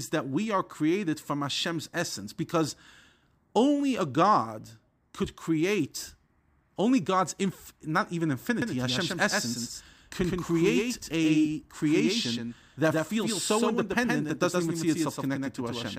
that we are created from Hashem's essence, because only a God could create, only God's inf- not even infinity, Hashem's essence can create a creation that feels so independent that doesn't even see itself connected to Hashem,